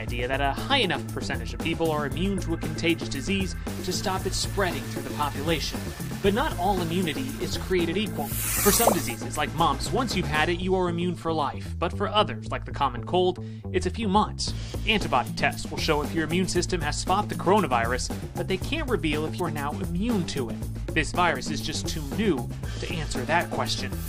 idea that a high enough percentage of people are immune to a contagious disease to stop it spreading through the population. But not all immunity is created equal. For some diseases, like mumps, once you've had it, you are immune for life. But for others, like the common cold, it's a few months. Antibody tests will show if your immune system has fought the coronavirus, but they can't reveal if are now immune to it. This virus is just too new to answer that question.